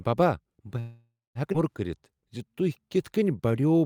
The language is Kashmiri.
ببا بہٕ ہیٚکہٕ کٔرتھ زِ تُہۍ کِتھ كٕنۍ بڑییوٕ